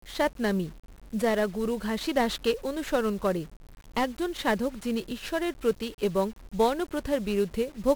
সাতনামি, যারা গুরু ঘাসীদাসকে অনুসরণ করে, একজন সাধক যিনি ঈশ্বরের প্রতি এবং বর্ণপ্রথার বিরুদ্ধে